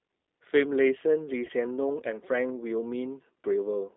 Finlayson Lee Hsien Loong and Frank Wilmin Brewer